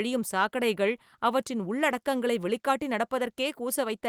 வழியும் சாக்கடைகள் அவற்றின் உள்ளடக்கங்களை வெளிக்காட்டி நடப்பதற்கே கூச வைத்தன